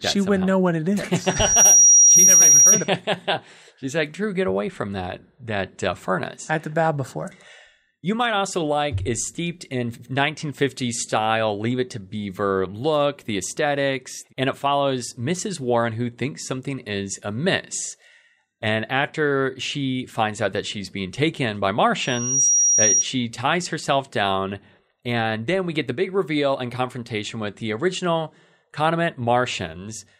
that? She somehow? wouldn't know what it is. She's never like, even heard of it. she's like, Drew, get away from that that uh, furnace. I had to bow before. You might also like is steeped in 1950s style, leave it to Beaver look, the aesthetics, and it follows Mrs. Warren who thinks something is amiss. And after she finds out that she's being taken by Martians, that she ties herself down. And then we get the big reveal and confrontation with the original Kanamit Martians.